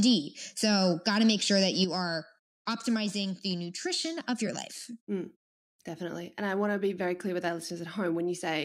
D. So, got to make sure that you are optimizing the nutrition of your life. Mm, definitely. And I want to be very clear with our listeners at home when you say